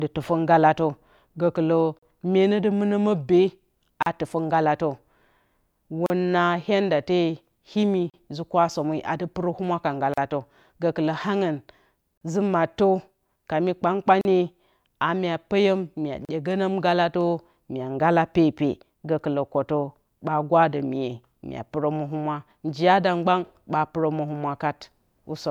dɨ tɨfǝ ngalatǝ gǝkɨlǝ menǝ dɨ mɨnǝ mǝ be a tɨfǝ ngalatǝ wɨn yandate imi a ji kwasǝme adɨ pɨrǝ huma ka ngalatǝ gǝkɨlǝ angɨn ji mattǝ ka mi kpan kpani a peypum mya ɗyegǝnǝm ngalatǝ mya ngalam pepe gǝkɨlǝ kǝtǝ ɓa gwadǝ miye mya pɨrǝmǝhɨmwa, njiya dam mgban ɓa pɨromǝhɨmwa mgbkan usǝkǝ